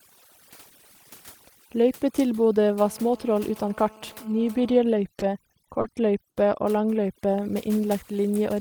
Løypetilbodet var småtroll utan kart, nybyrjarløype, kortløype og langløype med innlagt